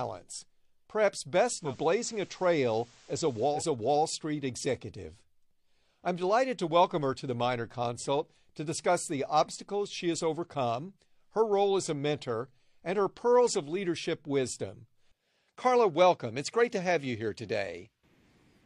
talents, perhaps best known for blazing a trail as a Wall Street executive. I'm delighted to welcome her to the Minor Consult to discuss the obstacles she has overcome, her role as a mentor, and her pearls of leadership wisdom. Carla, welcome. It's great to have you here today.